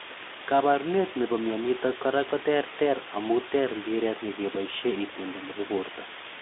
Kabarunet nepo mionitok kora koter ter amu ter mbireet negebaishe itondo nebo borto.